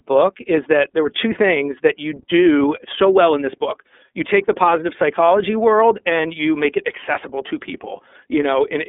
book is that there were two things that you do so well in this book. You take the positive psychology world and you make it accessible to people, you know, in,